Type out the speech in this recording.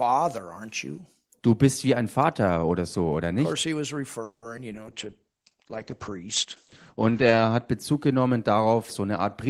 father, aren't you? Du bist wie ein Vater oder so, oder nicht? Of course he was referring, you know, to like a priest. Und er hat Bezug genommen darauf, so eine Art